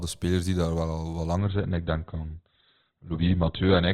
spelers die daar wel al wat langer zitten. Ik denk aan Louis, Mathieu en